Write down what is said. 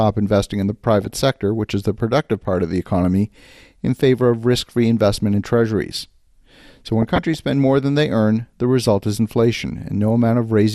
stop investing in the private sector, which is the productive part of the economy, in favor of risk free investment in treasuries. So when countries spend more than they earn, the result is inflation, and no amount of raising